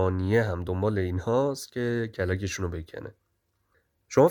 زمانیه هم دنبال اینهاست که کلاکشون رو بکنه شما